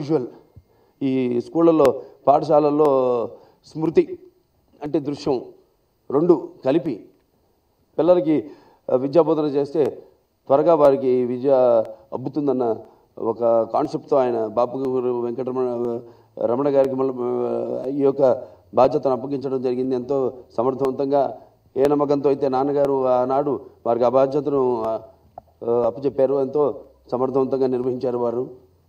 visual ఈ స్కూళ్ళల్లో పాఠశాలల్లో స్మృతి అంటే దృశ్యం రెండు కలిపి పిల్లలకి విద్యాబోధన చేస్తే త్వరగా వారికి విద్య అబ్బుతుందన్న ఒక కాన్సెప్ట్తో ఆయన బాపు వెంకటరమణ రమణ గారికి మళ్ళీ ఈ యొక్క బాధ్యతను అప్పగించడం జరిగింది ఎంతో సమర్థవంతంగా ఏ నమ్మకంతో అయితే నాన్నగారు ఆనాడు వారికి అబాధ్యతను అప్పచెప్పారు ఎంతో సమర్థవంతంగా నిర్వహించారు వారు